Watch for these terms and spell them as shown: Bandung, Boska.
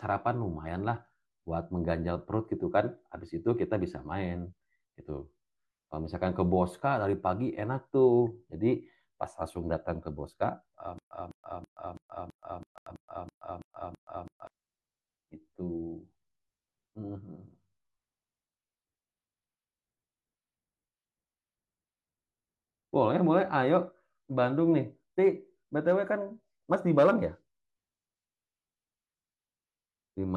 sarapan lumayan lah, buat mengganjal perut gitu kan. Habis itu kita bisa main gitu. Kalau misalkan ke Boska dari pagi enak tuh. Jadi pas langsung datang ke Boska, Itu. Mhm. Boleh, boleh. Ayo Bandung nih. Tapi BTW kan Mas di Malang ya? Di